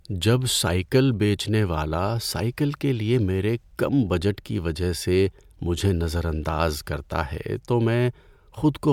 جب سائیکل بیچنے والا سائیکل کے لیے میرے کم بجٹ کی وجہ سے مجھے نظر انداز کرتا ہے تو میں خود کو